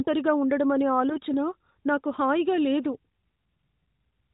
ఒంటరిగా ఉండడం అనే ఆలోచన నాకు హాయిగా లేదు.